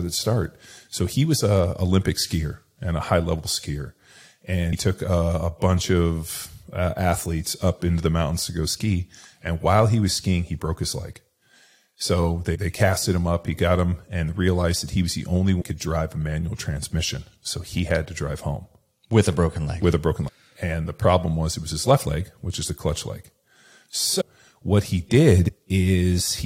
did it start? So he was a Olympic skier and a high level skier, and took a, uh, a bunch of uh, athletes up into the mountains to go ski. And while he was skiing, he broke his leg. So they they casted him up. He got him and realized that he was the only one could drive a manual transmission. So he had to drive home with a broken leg. With a broken And the problem was it was his left leg, which is the clutch leg. So what he did is he